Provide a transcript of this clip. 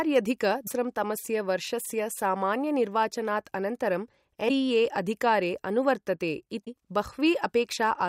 चत्वार्यधिक तमस्य वर्षस्य सामान्यनिर्वाचनात् अनन्तरं एन्.डी.ए. अधिकारे अनुवर्तते बह्वी अपेक्षा